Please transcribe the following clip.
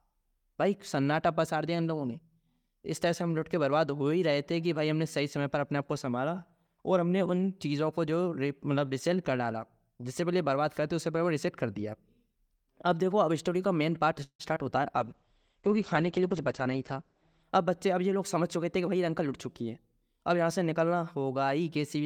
भाई सन्नाटा पसार दिया इन लोगों ने इस तरह से हम लुट के बर्बाद हो ही रहे थे कि भाई हमने सही समय पर अपने आप को संभाला और हमने उन चीज़ों को जो मतलब रिसेल कर डाला जिससे पहले बर्बाद करते उससे पहले वो रिसेट कर दिया अब देखो अब स्टोरी का मेन पार्ट स्टार्ट होता है अब क्योंकि खाने के लिए कुछ बचा नहीं था अब बच्चे अब ये लोग समझ चुके थे कि भाई अंकल उठ चुकी है अब यहाँ से निकलना होगा ही कैसे भी